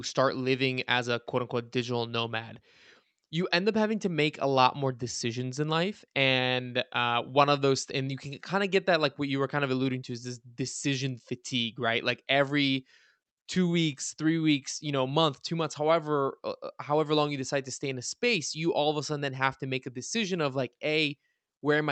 start living as a quote unquote digital nomad, you end up having to make a lot more decisions in life and uh, one of those and you can kind of get that like what you were kind of alluding to is this decision fatigue right like every two weeks three weeks you know month two months however uh, uh, however long you decide to stay in a space you all of a sudden then have to make a decision of like a where am